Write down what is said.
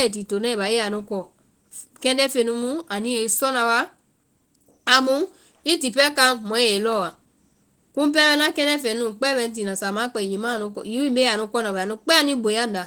i ti tona i báa i ya nu kɔ, kɛndɛ́ feŋ nu mu anu yɛi sɔna wa, amu i ti pɛɛ kaŋ mɔɛ yɛ i lɔɔwa. kumu kpɛɛ na kɛndɛ́ feŋ mɛɛ nunu bɛ ŋ tina sámaa a kpɛe hiŋi ma anu kɔ, hiŋi wi mbe anu kɔna wi. anu kpɛɛ anuĩ boea nda,